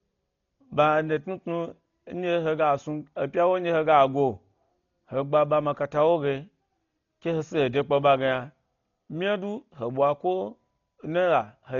ban de tnu tnu nɗye hega snu, epya won dye hega go he gba ɓa makata woge ke he si ede kpe ɓa go yna ɓmya du he ɓwa ko naila, he